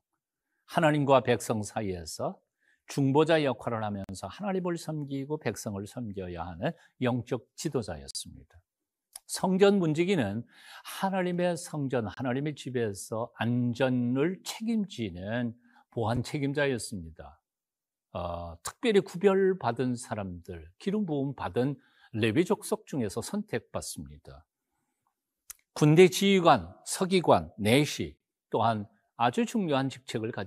하나님과 백성 사이에서 중보자 역할을 하면서 하나님을 섬기고 백성을 섬겨야 하는 영적 지도자였습니다. 성전 문지기는 하나님의 성전, 하나님의 집에서 안전을 책임지는 보안 책임자였습니다. 어, 특별히 구별받은 사람들, 기름 부음 받은 레위 족속 중에서 선택받습니다. 군대 지휘관, 서기관, 내시 또한 아주 중요한 직책을 가진